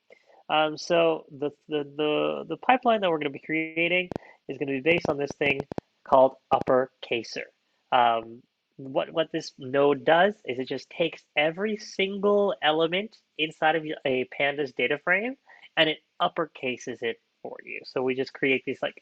Um, so the, the, the, the pipeline that we're going to be creating is going to be based on this thing called Uppercaser. Um, what, what this node does is it just takes every single element inside of a pandas data frame and it uppercases it for you. So we just create these like